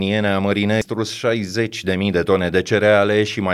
a Mării Negre distrus 60.000 de tone de cereale și mai